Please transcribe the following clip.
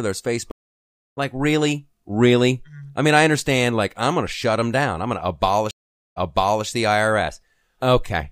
there's Facebook, like really, really. Mm-hmm. I mean, I understand like I'm going to shut them down. I'm going to abolish the IRS. Okay.